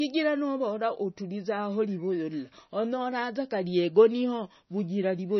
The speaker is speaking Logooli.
kigira navora uturiza rivugu onyoraza kari egoniho vujira rivigu